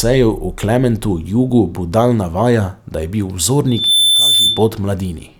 eseju o Klementu Jugu Budal navaja, da je bil vzornik in kažipot mladini.